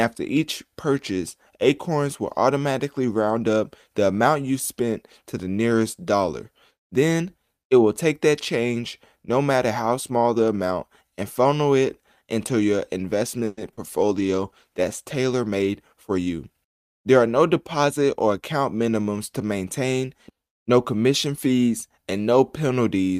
after each purchase, Acorns will automatically round up the amount you spent to the nearest dollar. Then it will take that change, no matter how small the amount, and funnel it into your investment portfolio that's tailor made for you. There are no deposit or account minimums to maintain, no commission fees, and no penalties